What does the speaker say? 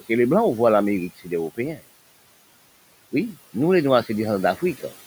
que les Blancs, on voit l'Amérique, c'est des Européens. Oui, nous les Noirs, c'est des gens d'Afrique.